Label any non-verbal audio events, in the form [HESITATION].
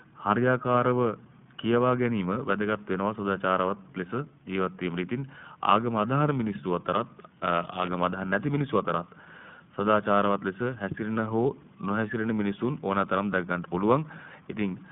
හරියාකාරව [HESITATION] කියවා ගැනීම [HESITATION] වැදගත් වෙනවා සදාචාරවත් ලෙස ජීවත්වීමට. ඉතින් [HESITATION] ආගම අදහන මිනිස්සු අතරත් [HESITATION] ආගම අදහන් නැති මිනිස්සු අතරත් [HESITATION] සදාචාරවත් ලෙස [HESITATION] හැසිරෙන හෝ [HESITATION] නොහැසිරෙන මිනිසුන් ඕනෑ තරම් දැක ගන්න පුළුවන්. ඉතින්